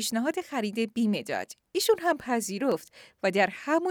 پیشنهاد خرید بیمه داد. ایشون هم پذیرفت و در همون